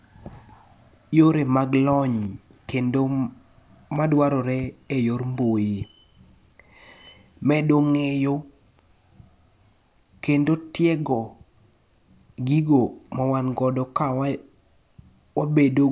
yore mag lony, kendo madwarore e yor mbui. Medo ng'eyo kendo tiego gigo ma wan godo kawabedo